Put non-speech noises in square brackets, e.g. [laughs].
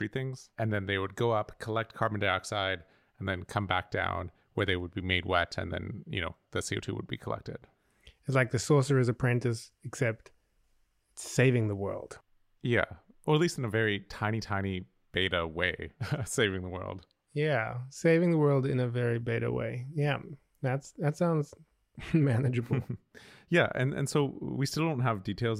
things. And then they would go up, collect carbon dioxide, and then come back down where they would be made wet, and then, you know, the CO2 would be collected. It's like the Sorcerer's Apprentice, except saving the world. Yeah, or at least in a very tiny, tiny beta way, [laughs] saving the world. Yeah, saving the world in a very beta way. Yeah, that's that sounds [laughs] manageable. [laughs] yeah, and and so we still don't have details